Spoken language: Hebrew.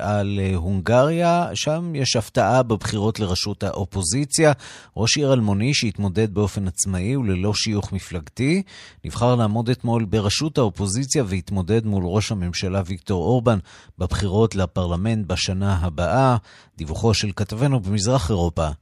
על הונגריה. שם יש הפתעה בבחירות לראשות האופוזיציה. ראש עיר אלמוני שהתמודד באופן עצמאי וללא שיוך מפלגתי, נבחר לעמוד אתמול בראשות האופוזיציה והתמודד מול ראש הממשלה ויקטור אורבן בבחירות לפרלמנט בשנה הבאה. דיווח כוחו של כתבנו במזרח אירופה,